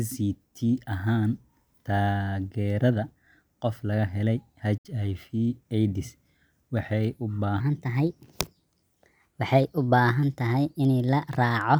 VCT ahaan, taageerada qof laga helay HIV/AIDS waxay u baahan tahay in la raaco